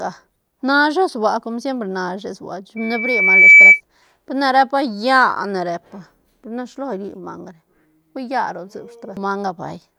nasha sua como siempr nashe sua chin ne bri manga len trasta pe na repa ya ne repa pe na shilo ri manga hui ya roc sub trasta, manga vay